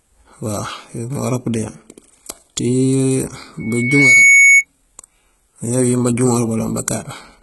waw yuko wará pëndeeya. Ţí bënjúŋar, njá wín bënjúŋar baloŋ bakáaţ